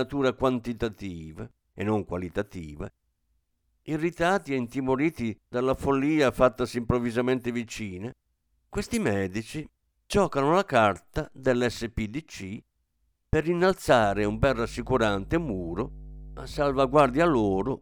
natura quantitativa e non qualitativa, irritati e intimoriti dalla follia fattasi improvvisamente vicina, questi medici giocano la carta dell'SPDC per innalzare un bel rassicurante muro a salvaguardia loro